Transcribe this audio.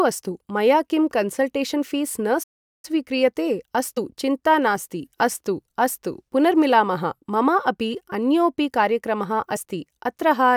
अस्तु मया किं कन्सल्टेषन् फी़स् न स्वीक्रियते अस्तु चिन्ता नास्ति अस्तु अस्तु पुनर्मिलामः मम अपि अन्योपि कार्यक्रमः अस्ति अत्रहा